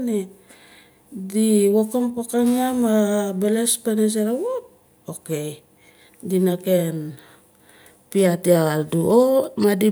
bene di wokang wokang yah ka baalas pana sere pop ole dina ken piaat yah adu oh madi